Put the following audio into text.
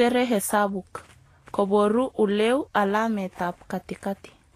hesabuk. Koboru uleu alametab katikati